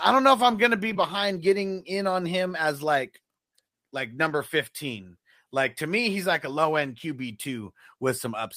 I don't know if I'm gonna be behind getting in on him as like like number 15. Like to me, he's like a low end QB two with some